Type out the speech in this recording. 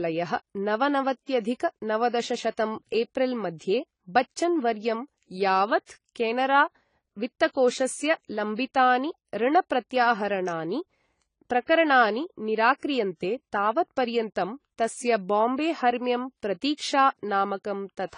नवनवत्यधिक नवदशशतं एप्रिल् मध्ये बच्चन् वर्यं, यावत् केनरा वित्तकोशस्य लम्बितानि ऋणप्रत्याहरणानि प्रकरणानि निराक्रियन्ते तावत्पर्यन्तं तस्य बाम्बे हर्म्यं 'प्रतीक्षा' नामकं तथा